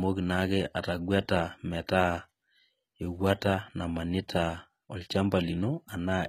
naake ataguata metaa ewuata namanita olchamba lino, enaa